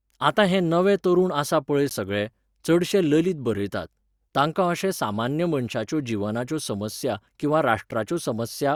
आतां हे नवीन तरूण आसा पळय सगळे, चडशे ललीत बरयतात, तांकां अशें सामान्य मनशाच्यो जिवनाच्यो समस्या किंवां राष्ट्राच्यो समस्या